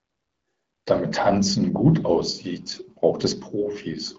Damit Tanzen gut aussieht, braucht es Profis